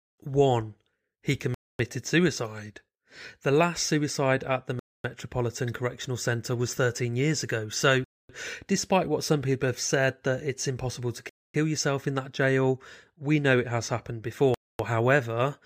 1. He committed suicide. The last suicide at the Metropolitan Correctional Centre was 13 years ago, so despite what some people have said that it's impossible to kill yourself in that jail, we know it has happened before. However,